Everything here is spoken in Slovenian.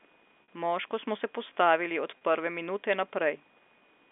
Moško smo se postavili od prve minute naprej.